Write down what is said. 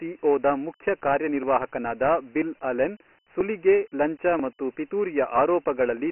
ಮುಖ್ಯ ಕಾರ್ಯನಿರ್ವಾಹಕನಾದ Bill Allen, ಸುಲಿಗೆ, ಲಂಚ ಮತ್ತು ಪಿತೂರಿಯ ಆರೋಪಗಳಲ್ಲಿ